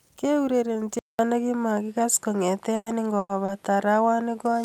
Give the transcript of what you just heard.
keureren tiendo nekimagas kongeten ingobata arawanigonyen